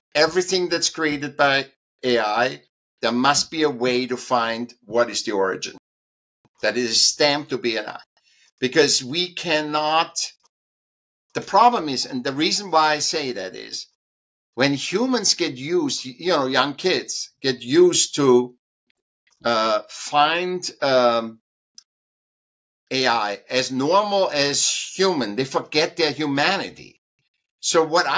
Everything that's created by AI, there must be a way to find what is the origin. That is stamped to be an AI, because we cannot the problem is, and the reason why I say that is, when humans get used, you know, young kids get used to uh, find um, AI as normal as human, they forget their humanity. So what I